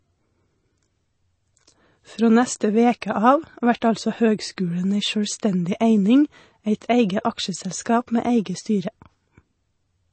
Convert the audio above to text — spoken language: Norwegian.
Frå neste veke av vert altså høgskulen ei sjølvstendig eining, eit eige aksjeselskap med eige styre.